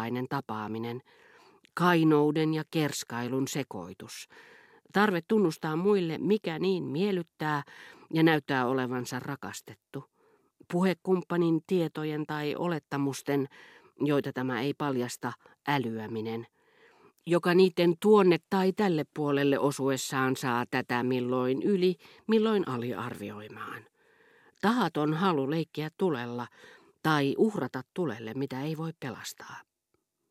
tapaaminen, kainouden ja kerskailun sekoitus – Tarve tunnustaa muille, mikä niin miellyttää ja näyttää olevansa rakastettu. Puhekumppanin tietojen tai olettamusten, joita tämä ei paljasta, älyäminen joka niiden tuonne tai tälle puolelle osuessaan saa tätä milloin yli, milloin aliarvioimaan. Tahaton halu leikkiä tulella tai uhrata tulelle, mitä ei voi pelastaa.